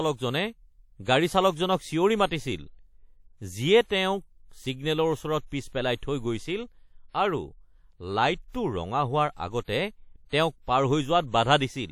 চালকজনে গাড়ী চালকজনক চিঞৰি মাতিছিল যিয়ে তেওঁক ছিগনেলৰ ওচৰত পিছ পেলাই থৈ গৈছিল আৰু লাইটটো ৰঙা হোৱাৰ আগতে তেওঁক পাৰ হৈ যোৱাত বাধা দিছিল।